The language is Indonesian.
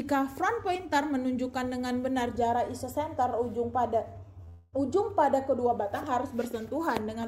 Jika front pointer menunjukkan dengan benar jarak isosenter ujung pada ujung pada kedua batang harus bersentuhan dengan